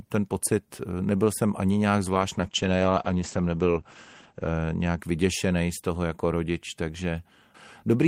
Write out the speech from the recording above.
ten pocit, eh, nebyl jsem ani nějak zvlášť nadšený, ale ani jsem nebyl nějak vyděšený z toho jako rodič, takže dobrý